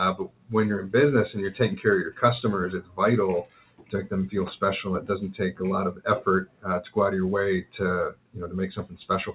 Uh, but when you're in business and you're taking care of your customers, it's vital to make them feel special. It doesn't take a lot of effort uh, to go out of your way to you know to make something special